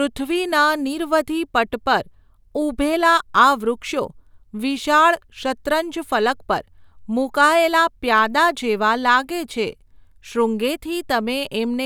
પૃથ્વીના નિરવધિ પટ પર, ઊભેલાં આ વૃક્ષો, વિશાળ શતરંજફલક પર, મૂકાયેલાં પ્યાદાં જેવાં લાગે છે, શૃંગેથી તમે એમને